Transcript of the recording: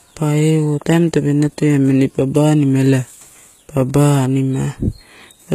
pa euwa taim tape natotia amini pa banima ela pa banima.